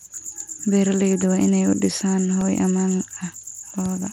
Beeraleydu waa inay u dhisaan hoy ammaan ah lo'da.